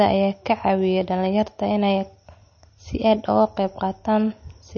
ayaa ka caawiyay dhalinyarada inay si aad ah uga qayb qaataan